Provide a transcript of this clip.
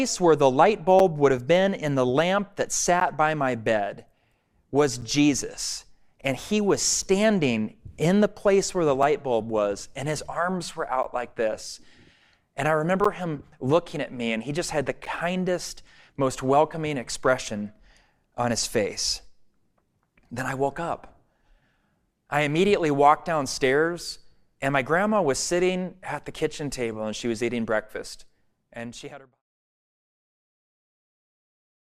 where the light bulb would have been in the lamp that sat by my bed was Jesus. And he was standing in the place where the light bulb was, and his arms were out like this. And I remember him looking at me, and he just had the kindest, most welcoming expression on his face. Then I woke up. I immediately walked downstairs, and my grandma was sitting at the kitchen table and she was eating breakfast. And she had her Bible open as she always did.